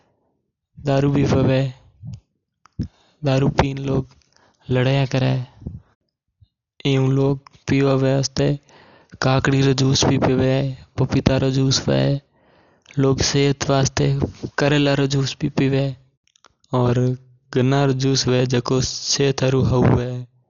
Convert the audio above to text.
दारू भी पीवां अलग अलग तरह रा जूस पीवां। एयू लोग पीवा वास्ते ककड़ी और पपीता रो जूस भी पीवां और सेहत हरणा करेला रो जूस पीवां। गणना रो जूस मानका रे सेहत हरणा